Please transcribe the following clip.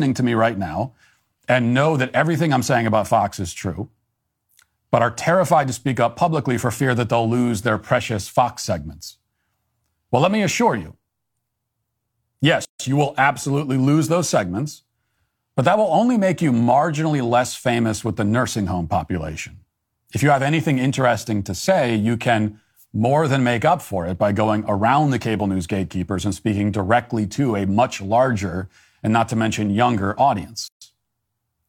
to me right now and know that everything I'm saying about Fox is true, but are terrified to speak up publicly for fear that they'll lose their precious Fox segments. Well, let me assure you Yes, you will absolutely lose those segments, but that will only make you marginally less famous with the nursing home population. If you have anything interesting to say, you can more than make up for it by going around the cable news gatekeepers and speaking directly to a much larger and not to mention younger audience.